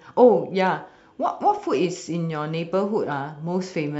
and ya what what most food is in your neighbourhood ah most famous